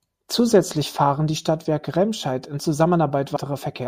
Zusätzlich fahren die Stadtwerke Remscheid in Zusammenarbeit weiterer